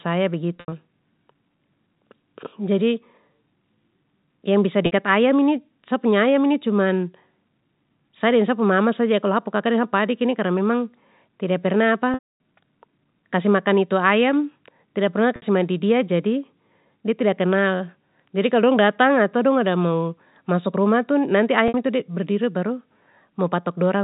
saya begitu. Jadi, yang bisa dekat ayam ini sa punya ayam ini cuman, sa deng sa pu mama kalo hapu kaka deng hapu adik ini karna memang tidak pernah kasih makan itu ayam, tidak pernah kasih mandi dia jadi, de tidak kenal, jadi kalo dong datang atau dong ada mau masuk rumah tu nanti ayam tu de berdiri baru mau patok dorang